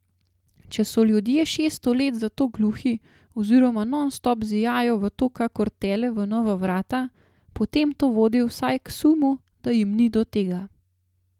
Če so ljudje šeststo let za to gluhi oziroma nonstop zijajo v to kakor tele v nova vrata, potem to vodi vsaj k sumu, da jim ni do tega.